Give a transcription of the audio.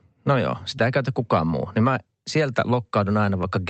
no joo, sitä ei käytä kukaan muu. Niin mä sieltä lokkaudun aina vaikka